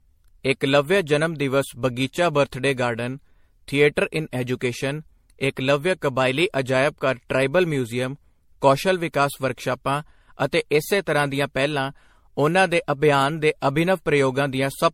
ਏਕਲਵਯ ਜਨਮ ਦਿਵਸ ਬਗੀਚਾ birthday garden, theatre in education, Eklavya ਕਬਾਇਲੀ ਅਜਾਇਬ ਘਰ ਟ੍ਰਾਈਬਲ ਮਿਊਜ਼ਿਅਮ, ਕੌਸ਼ਲ ਵਿਕਾਸ ਵਰਕਸ਼ਾਪਾਂ ਅਤੇ ਇਸੇ ਤਰ੍ਹਾਂ ਦੀਆਂ ਪਹਿਲਾਂ, ਉਨ੍ਹਾਂ ਦੇ ਅਭਿਆਨ ਦੇ ਅਭਿਨਵ ਪ੍ਰਯੋਗਾਂ ਦੀਆਂ ਸਭ